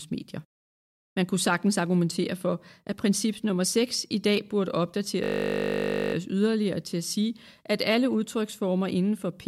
nyhedsmedier. Man kunne sagtens argumentere for, at princip nummer 6 i dag burde opdateres yderligere til at sige, at alle udtryksformer inden for